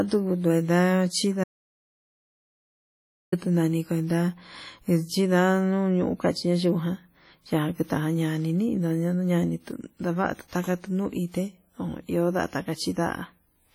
nanduku ndendua chí chinda kutu nani nda inchi ndanuu ñuu kate yukan yata ñani nindo'ó ya yanitu ndavatu takatu nuie yunu takachi nda'a.